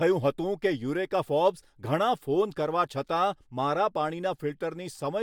થયું હતું કે યુરેકા ફોર્બ્સ ઘણા ફોન કરવા છતાં મારા પાણીના ફિલ્ટરની